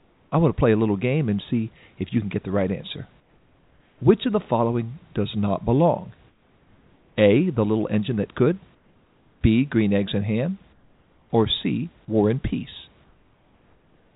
I want to play a little game and see if you can get the right answer. Which of the following does not belong? A. The little engine that could. B. Green eggs and ham. Or C. War and peace.